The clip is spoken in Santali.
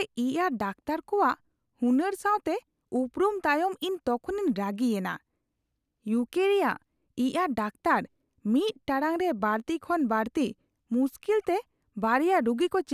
ᱤ ᱟᱨ ᱰᱟᱠᱛᱟᱨ ᱠᱚᱣᱟᱜ ᱦᱩᱱᱟᱹᱨ ᱥᱟᱣᱴᱮ ᱩᱯᱨᱩᱢ ᱛᱟᱭᱚᱢ, ᱤᱧ ᱛᱚᱠᱷᱚᱱᱤᱧ ᱨᱟᱹᱜᱤᱭᱮᱱᱟ ᱤᱭᱩ ᱨᱮᱭᱟᱜ ᱠᱮ ᱤ ᱟᱨ ᱰᱟᱠᱛᱟᱨ ᱢᱤᱫ ᱴᱟᱲᱟᱝ ᱨᱮ ᱵᱟᱹᱲᱛᱤ ᱠᱷᱚᱱ ᱵᱟᱹᱲᱛᱤ ᱢᱩᱥᱠᱤᱞᱛᱮ ᱒ᱭᱟ ᱨᱩᱜᱤ ᱠᱚ